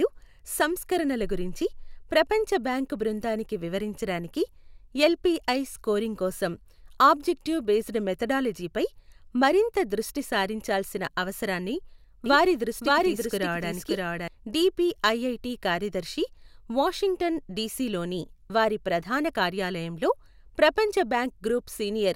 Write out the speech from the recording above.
సంస్కరణల గురించి ప్రపంచబ్యాంకు బృందానికి వివరించడానికి, ఎల్ పి ఐ స్కోరింగ్ కోసం ఆబ్జెక్టివ్ బేస్డ్ మెథడాలజీపై మరింత దృష్టి సారించాల్సిన అవసరాన్ని వారి దృష్టికి తీసుకురావడానికి, డిపిఐఐటి కార్యదర్శి వాషింగ్టన్ డిసిలోని వారి ప్రధాన కార్యాలయంలో ప్రపంచ బ్యాంక్ గ్రూప్ సీనియర్